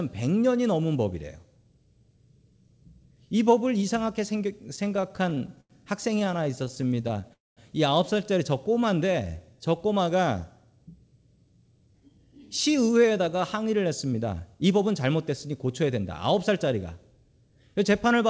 100년이 넘은 법이래요. 이 법을 이상하게 생각한 학생이 하나 있었습니다. 이 9살짜리 저 꼬마인데 저 꼬마가 시의회에다가 항의를 했습니다. 이 법은 잘못됐으니 고쳐야 된다. 9살짜리가. 재판을